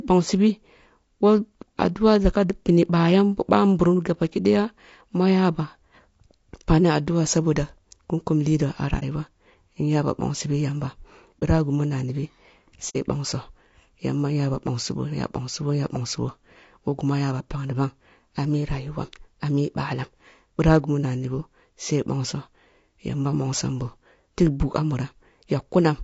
bongsi bi wolo addua daka bwu ъah yam woh ъah nburum gaba ki daya ma ya ba pagni addua saboda kin kum lidua au rayuwa nya ba bongsi bi yamba ъnya ъa bongibo-nya bongsi bo-nya ъa bongsi bo who gimu aya ba pagni bam ah mi ah mih rayuwam ami ъalam ъira ghimun nana boh sai bongso yamba nbongsam boh toghu bugh ah muram yak kunam